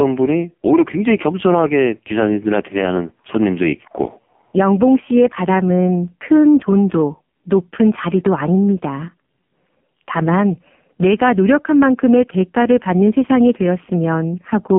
그런 분이 오히려 굉장히 겸손하게 기사님들한테 대하는 손님도 있고 영봉 씨의 바람은 큰 돈도 높은 자리도 아닙니다. 다만 내가 노력한 만큼의 대가를 받는 세상이 되었으면 하고